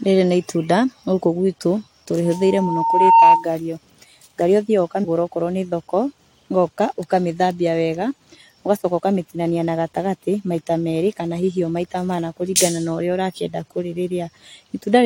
Rĩrĩ nĩ itunda, gũkũ gwitũ tũrĩhũthĩire mũno kũrĩta ngario. Ngario ũthiaga ũkamĩgũra okorwo nĩ thoko, ũgoka ũkamĩthambia wega, ũgacoka ũkamĩtinania na gatagatĩ maita meerĩ kana hihi o maita mana kũringana na ũrĩa ũrakĩenda kũrĩrĩrĩa. Itunda